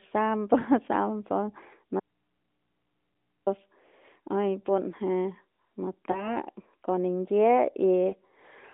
sam de sam pus nu'ui punje nuta kon ningie y